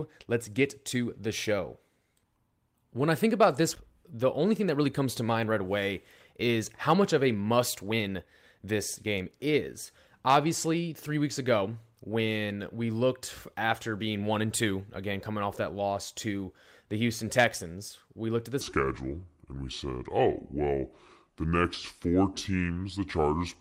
let's get to the show. When I think about this the only thing that really comes to mind right away is how much of a must win this game is. Obviously, three weeks ago, when we looked after being one and two, again, coming off that loss to the Houston Texans, we looked at the schedule and we said, oh, well, the next four teams the Chargers